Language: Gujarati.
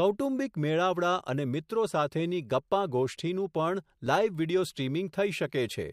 કૌટુંબિક મેળાવડા અને મિત્રો સાથેની ગપ્પાંગોષ્ઠિનું પણ, લાઇવ વિડીયો સ્ટ્રીમિંગ થઇ શકે છે.